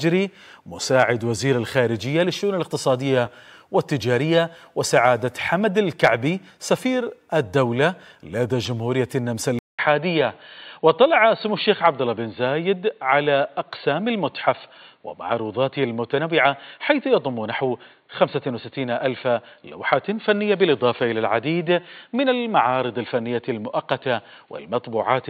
مساعد وزير الخارجية للشؤون الاقتصادية والتجارية وسعادة حمد الكعبي سفير الدولة لدى جمهورية النمسا الاتحادية وطلع سمو الشيخ عبد الله بن زايد على أقسام المتحف ومعروضاته المتنوعة حيث يضم نحو 65 ألف لوحة فنية بالإضافة إلى العديد من المعارض الفنية المؤقتة والمطبوعات